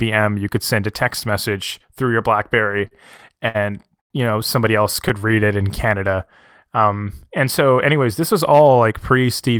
bbm you could send a text message through your blackberry and you know somebody else could read it in canada um, and so anyways this was all like pre steve